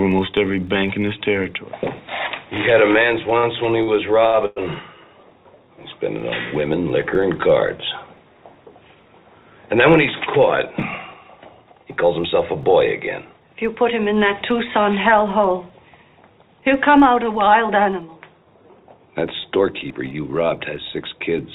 most every bank in this territory. He had a man's once when he was robbing. He's spending on women, liquor, and cards. And then when he's caught, he calls himself a boy again. If you put him in that Tucson hellhole, He'll come out a wild animal. That storekeeper you robbed has six kids.